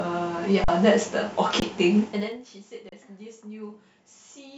yeah that's the orchid thing and then she said that there's this new seaweed